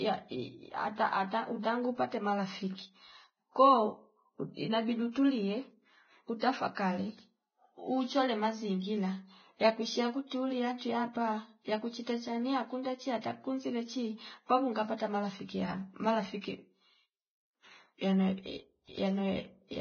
yai ata- ata utangu pate malafiki ko inabidi utulie utafakali uchole mazingila ya kushie yakutulia twiya yapa yakuchita chani yakunda chiata kunzile chii papu nga pata marafiki yav marafiki yanoe yanoe